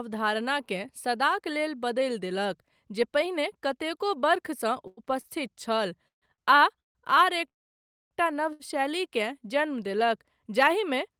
अवधारणाकेँ सदाक लेल बदलि देलक जे पहिने कतेको वर्षसँ उपस्थित छल आ आर एकटा नव शैलीकेँ जन्म देलक जाहिमे